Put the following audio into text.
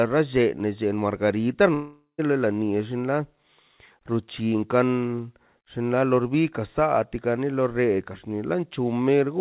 ralle illel margarita la niexe la ruchin kan xinla norbi gasatika ne lo rekan ni la chu ta